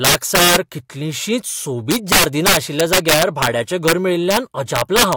लागसार कितलींशींच सोबीत जार्दीनां आशिल्ल्या जाग्यार भाड्याचें घर मेळिल्ल्यान अजापलां हांव.